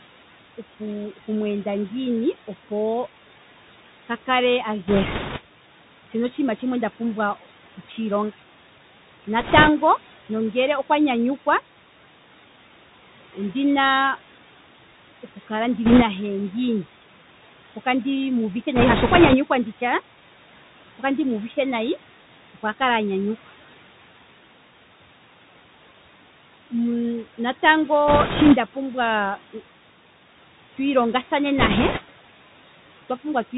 oku mweenda ngiini opo ka kale ageya, shono otshiima tshimwe nda pumbwa oku tshiilonga, natango uuna anyanyukwa ondina oku kala nahe ngiini opo kandi muuvithe nayi shaashi okwa nyanyukwa nditsha opo kandi muuvithe nayi shaashi okwa nyanyukwa, opo akale anyanyukwa, natango shi nda pumbwa twiilonga thane nahe, otwa pumbwa